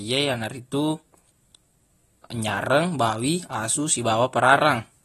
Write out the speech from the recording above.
ye yanaritu anynyareng bawi asu sibawa pararang